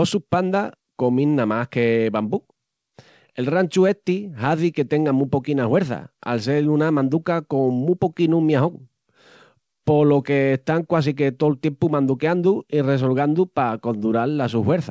ossus panda comin namás que bambú. El ranchu esti hazi que tengan mu poquina huerça al sel una manduca con mu poquinu miajón, polo que están quasique tol tiempu manduqueandu i resolgandu pa condural las sus huerças.